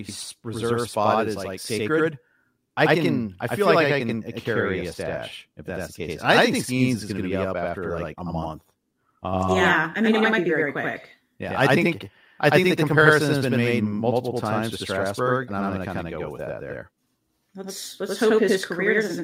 reserve spot is like sacred. I can I feel like I can eh, carry a stash if that's the case. And I think Skenes is going to be up after like a month. Um, yeah, I mean, it might be very quick. Yeah, I think I think the comparison has been made multiple times to Strasburg, and I'm going to kind of go with that there. Let's let's hope his career doesn't